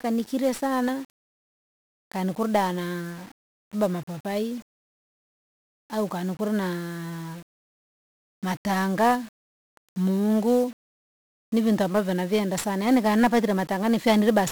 nikirye sana, kana ukurdana labda mapapai, au kana ukurna, matanga? Mungu, nivintu ambavyo navyenda sana yaani kanapatire matanga nifyanile basi